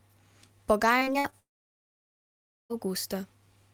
Pogajanja avgusta.